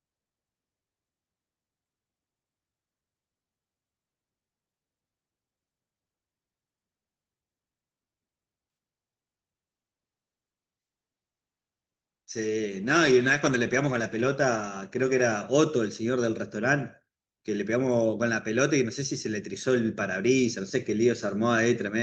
Sí, no, y una vez cuando le pegamos con la pelota, creo que era Otto, el señor del restaurante, que le pegamos con la pelota y no sé si se le trizó el parabrisas, no sé qué lío se armó ahí,